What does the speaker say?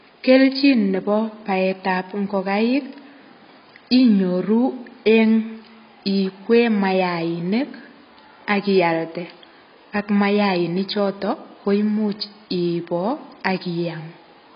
Keljin nebo baetap ngokaik, inyoru eng ikwee mayainik, akialde. Ak mayainik koimuch iboo, akiam.